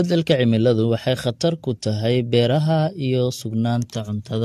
Isbeddelka cimiladu waxay khatar ku tahay beeraha iyo sugnaanta cuntada.